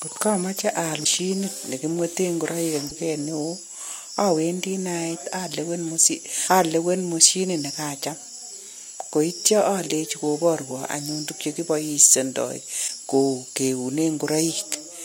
Kot kameche aal mashinit ne kimwete ngoraik eng duket neo awendi ndait lewen mashinit nekacham neityo alechi kobarwa tuk chekipaishoindoi keune ngoraik.